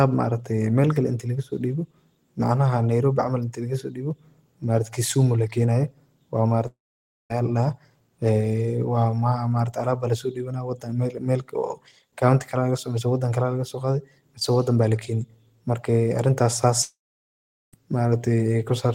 maaragtay meel Kali inta laga so deeboh macanaha Nairobi camal inti laga sodeeboh maaragtay Kisumu lageeynayo wa maargtahay Aya ladahaa wa maargtahay alab Aya la so deebanah wadan meel county Kali Aya lagasoqaathi mise wadan Kali Aya lageeni maaragtay arintan sas maaragtay